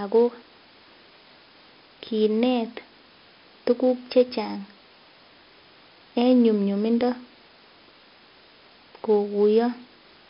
lagok kinet tuguk chechang en nyumnyumindo kokuiyo